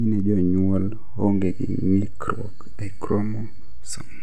jonyuol onge gi ng'ikruok e kromosom